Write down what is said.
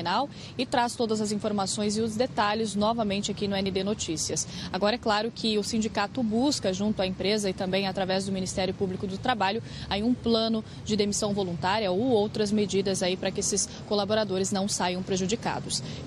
Blumenau e traz todas as informações e os detalhes novamente aqui no ND Notícias. Agora, é claro que o sindicato busca, junto à empresa e também através do Ministério Público do Trabalho, aí um plano de demissão voluntária ou outras medidas aí para que esses colaboradores não saiam prejudicados.